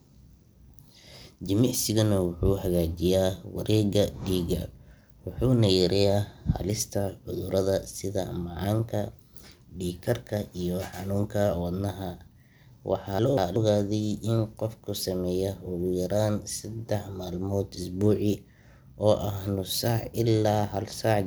Jimicsiguna wuxuu hagaajiyaa wareegga dhiigga, wuxuuna yareeyaa halista cudurrada sida macaanka, dhiigkarka iyo xanuunka wadnaha. Waxaa la ogaaday in qofka sameeya ugu yaraan seddex maalmood usbuucii oo ah nus saac ilaa hal saac